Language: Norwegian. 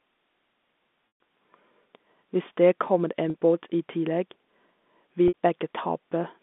- Hvis det kommer en båt i tillegg, vil begge tape,